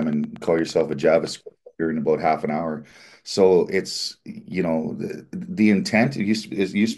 and call yourself a JavaScript in about half an hour. So it's, you know, the, the intent it used to, it used to